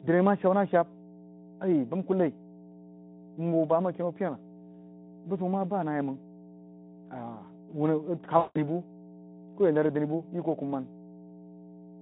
drie mah shabba nah shab a yab bəm kuh lai nwoi wuh bayaimang kinnau pyena buhiun mah bamang khab adəni buh kuh yah lad adinə buh yi kuh a kuh maan